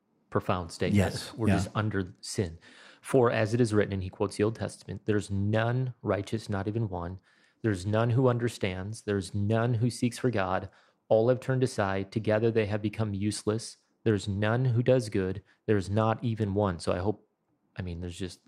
profound statement. Yes. We're yeah. just under sin. For as it is written, and he quotes the Old Testament, there's none righteous, not even one. There's none who understands. There's none who seeks for God. All have turned aside. Together they have become useless. There's none who does good. There's not even one. So I hope, I mean, there's just,